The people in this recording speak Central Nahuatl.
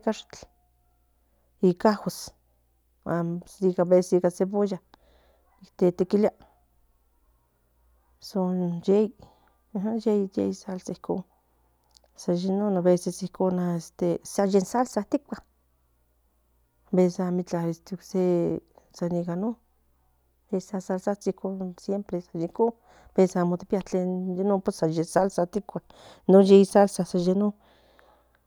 ica ajos ves ica cebolla tequilia son yei yei salsas icon san veces san yei salsas tikua veces amitla san itla non sal siempre san nincon amo oía sam ye salsa tikua non yei salsas